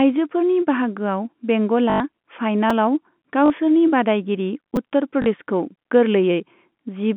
आइजोफोरनि बाहागोआव बेंगलआ फाइनालाव गावसोरनि बादायगिरि उत्तर प्रदेशखौ गोरलैयै जिबा